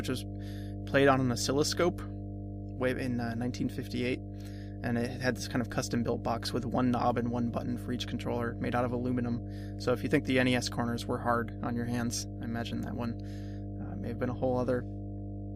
which was played on an oscilloscope way in uh, 1958 and it had this kind of custom built box with one knob and one button for each controller made out of aluminum. So if you think the NES corners were hard on your hands, I imagine that one uh, may have been a whole other